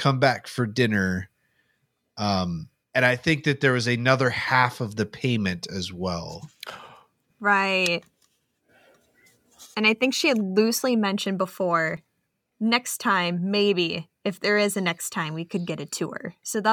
come back for dinner. Um, and I think that there was another half of the payment as well. Right. And I think she had loosely mentioned before next time, maybe, if there is a next time, we could get a tour. So that